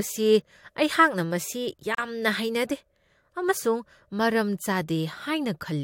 ꯑꯩꯍꯥꯛꯅ ꯃꯁꯤ ꯌꯥꯝꯅ ꯍꯩꯅꯗꯦ ꯑꯃꯁꯨꯡ ꯃꯔꯝ ꯆꯥꯗꯦ ꯍꯥꯏꯅ ꯈꯜꯂꯤ